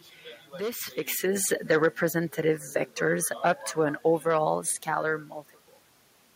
This fixes the representative vectors up to an overall scalar multiple.